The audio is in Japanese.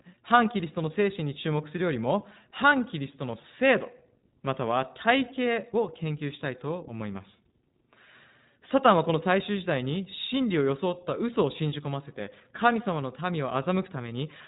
反キリストの精神に注目するよりも、反キリストの制度、または体系を研究したいと思います。サタンはこの最終時代に真理を装った嘘を信じ込ませて、神様の民を欺くために、